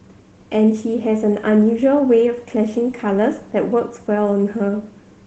and she has an unusual way of clashing colours that works well on her